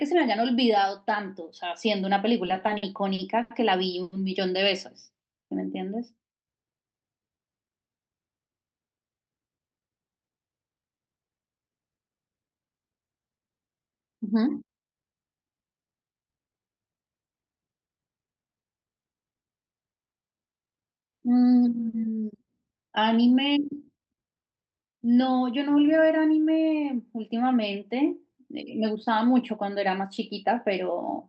que se me hayan olvidado tanto, o sea, siendo una película tan icónica que la vi un millón de veces, ¿sí ¿me entiendes? Ujú. Mm, anime, no, yo no volví a ver anime últimamente, Eh, me gustaba mucho cuando era más chiquita, pero,